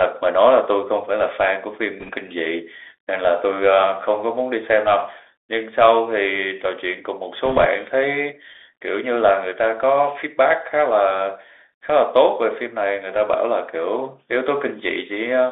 thật mà nói là tôi không phải là fan của phim kinh dị nên là tôi ờ, không có muốn đi xem đâu. Nhưng sau thì trò chuyện cùng một số bạn thấy kiểu như là người ta có feedback khá là khá là tốt về phim này người ta bảo là kiểu yếu tố kinh dị chỉ ờ,